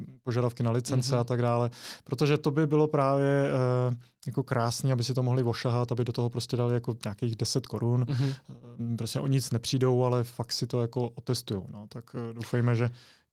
požadavky na licence mm-hmm. a tak dále. Protože to by bylo právě jako krásný, aby si to mohli ošahat, aby do toho prostě dali jako nějakých 10 korun. Mm-hmm. Prostě o nic nepřijdou, ale fakt si to jako otestují. No, tak doufejme, že